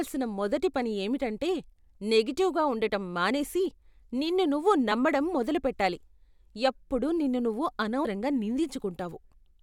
మొదటి పని ఏమిటంటే నెగటివ్గా ఉండటం మానేసి, నిన్ను నువ్వు నమ్మడం మొదలుపెట్టాలి. ఎప్పుడూ నిన్ను నువ్వు అనవసరంగా నిందించుకుంటావు.